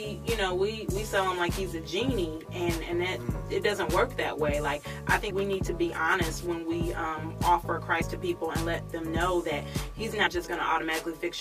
you know we we sell him like he's a genie and and that mm. it doesn't work that way like I think we need to be honest when we um, offer Christ to people and let them know that he's not just going to automatically fix